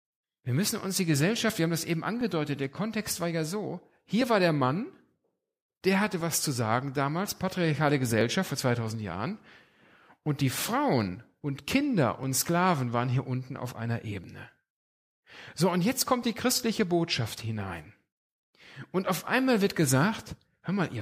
Wir müssen uns die Gesellschaft, wir haben das eben angedeutet, der Kontext war ja so, hier war der Mann, der hatte was zu sagen damals, patriarchale Gesellschaft vor 2000 Jahren, und die Frauen und Kinder und Sklaven waren hier unten auf einer Ebene. So, und jetzt kommt die christliche Botschaft hinein. Und auf einmal wird gesagt, hör mal, ihr